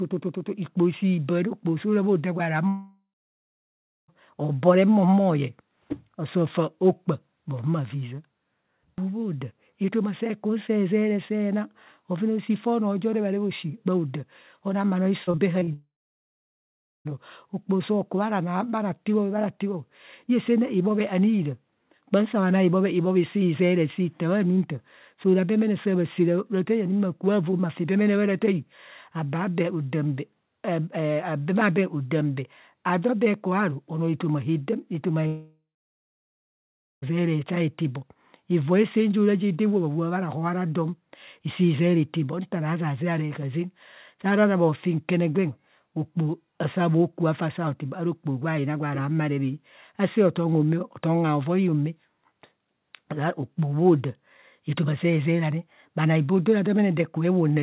tututu ikpoho sill baae okpoho so ra bho hoda gwa ra bhavisaa okpoho bho de etoma see kum see zuree see na bhoven aochii fo anọọ ojo rep- a- rep ashii bho do onang bhanọọ hiso bhe haidam, bhanro okpoho soo ku bha rato ibhobhe, bha rato ibhobhe iyesenne ibhobhe ani ra, kpam saa baa nang ibhobhe ibhobhe sii zeree si ta bha nuntaa. Soo ra abemene, saa bhasạạ rạtại maa kubha vom bhati bemme bha rạtại baa bee odam kee, abemene odam bee, ado bee kua aru onoo etoma ha- dem etoma ha ozeree sao tibho. Ivu ạsạạ m jo ra je dạ wap a wap bha reho ara dom se izeree itibho nta ra zazeb ara hazạ saa ra ra bhofi nkene gwen okpoho asaa bhoku afa sa otibho, ara okpoho gwe hayina gwa na humo arep a, asaa hotom homaa bho, hotom howai omạ azeara okpuho bho da, bhanae bo do ra adomene mee kubo ewum